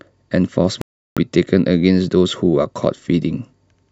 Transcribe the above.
enforcement be taken against those who are caught feeding